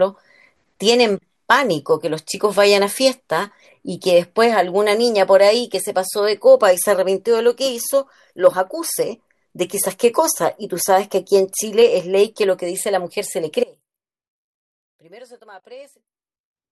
tienen pánico que los chicos vayan a fiesta y que después alguna niña por ahí que se pasó de copa y se arrepintió de lo que hizo, los acuse de quizás qué cosa. Y tú sabes que aquí en Chile es ley que lo que dice la mujer se le cree.